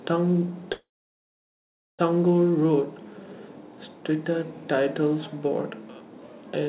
Tang Tagore Road Strata Titles Board